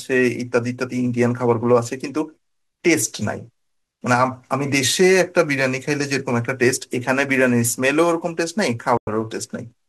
আছে ইত্যাদি ইত্যাদি ইন্ডিয়ান খাবারগুলো আছে কিন্তু টেস্ট নাই মানে আম- আমি দেশে একটা বিরিয়ানি খাইলে যেরকম একটা টেস্ট এখানে বিরিয়ানির স্মেলও ওরকম টেস্ট নাই খাবারেরও টেস্ট নাই